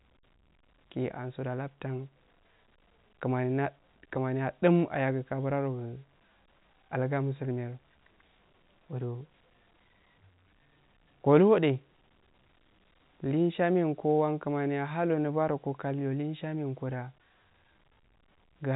ke asuda laftan kumani na kumani adum ayagu kabura rogu aluga muslum ye ro goluode leshamenkoda